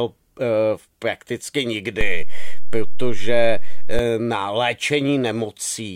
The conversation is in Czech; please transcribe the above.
eh, prakticky nikdy, protože na léčení nemocí